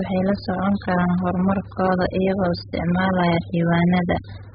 waxay la socon karaan horumarkooda iyagoo isticmaalaya diiwaannada.